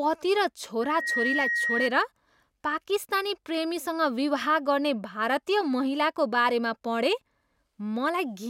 पति र छोराछोरीलाई छोडेर पाकिस्तानी प्रेमीसँग विवाह गर्ने भारतीय महिलाको बारेमा पढेँ मलाई